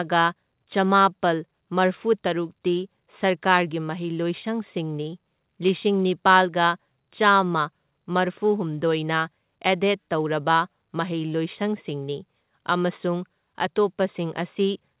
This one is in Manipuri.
ꯆꯥꯝꯃꯥꯄꯜ ꯃꯔꯐꯨꯇꯔꯨꯛꯇꯤ ꯁꯔꯀꯥꯔꯒꯤ ꯃꯍꯩꯂꯣꯏꯁꯪꯁꯤꯡꯅꯤ, ꯂꯤꯁꯤꯡ ꯅꯤꯄꯥꯜꯒ ꯆꯥꯝꯃ ꯃꯔꯐꯨꯍꯨꯝꯗꯣꯢꯅ ꯑꯦꯗꯦꯗ ꯇꯧꯔꯕ ꯃꯍꯩꯂꯣꯏꯁꯪꯁꯤꯡꯅꯤ, ꯑꯃꯁꯨꯡ ꯑꯇꯣꯞꯄꯁꯤꯡ ꯑꯁꯤ